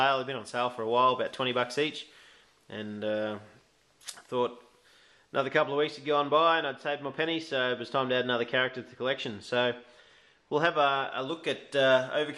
sale. They've been on sale for a while, about 20 bucks each. And uh, thought another couple of weeks had gone by and I'd saved my penny, so it was time to add another character to the collection. So we'll have a, a look at uh, Overtkill